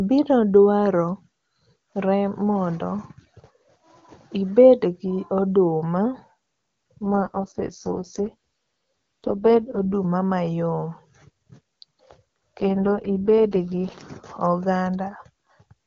biro dwarore mondo ibed gi oduma mosesusi to obed oduma mayom kendo ibed gi oganda